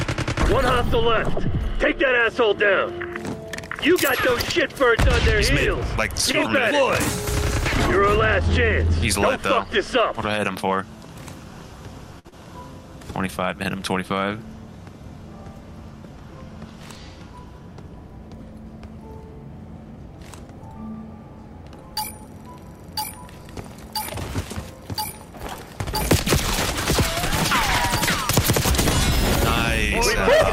One off the left. Take that asshole down. You got those shitbirds on their He's heels. Made, like Superman. Floyd. You're our last chance. He's Don't lit, fuck though. this up. What do I hit him for? 25. Hit him 25.